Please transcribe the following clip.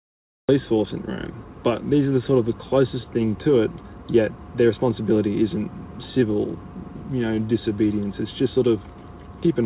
police force in Rome, but these are the sort of the closest thing to it, yet their responsibility isn't civil, you know, disobedience. It's just sort of keep an